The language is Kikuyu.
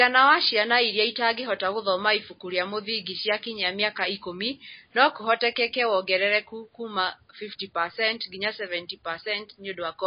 wa ciana iria itangĩhota gũthoma ibuku rĩa mũthingi ikinyia mĩaka ikũmi no kũhoteke wongerereke kuuma 50% nginya 70% nĩ ũndũ wa